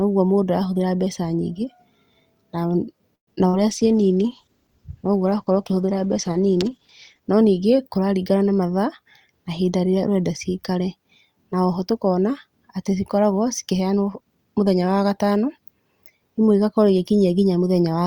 noguo mũndũ arahũthĩra mbeca nyingĩ, na na ũrĩa ciĩ nini, noguo ũrakorwo ũkĩhũthĩra mbeca nini. No ningĩ, kũraringana na mathaa, na ihinda rĩrĩa ũrenda ciikare. Na oho tũkona, atĩ cikoragwo cikĩheanwo mũthenya wa gatano, nĩguo igakorwo igĩkinyia mũthenya wa